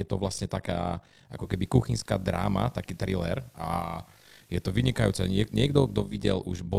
to vlastne taká ako keby kuchynská dráma, taký thriller a je to vynikajúce. Niekto, kto videl už